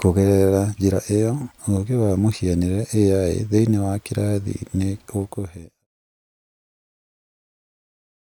Kũgerera njĩra ĩyo, ũũgĩ wa mũhianĩre(AI) thĩinĩ wa kĩrathi nĩ ũkũhe andũ othe ũrutani mwega